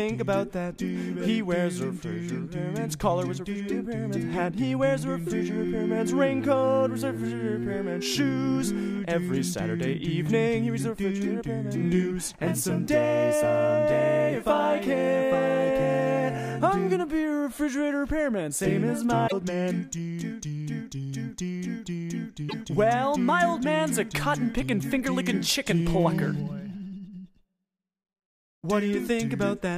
think about that? He wears a refrigerator man's collar, was a refrigerator repairman's hat. He wears a refrigerator repairman's raincoat, was a refrigerator repairman's shoes. Every Saturday evening, he wears a refrigerator repairman's news. And someday, someday, if I can. I'm gonna be a refrigerator repairman, same as my old man. Well, my old man's a cotton picking, finger licking chicken plucker. What do you think about that?